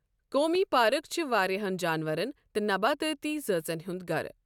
قومی پارك چھِ واریاہَن جانوَرَن تہٕ نباتٲتی زٲژَن ہِیُنٛد گَھرٕ۔